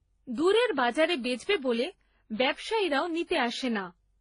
দূরের বাজারে বেচবে বলে ব্যবসায়ীরাও নিতে আসে না।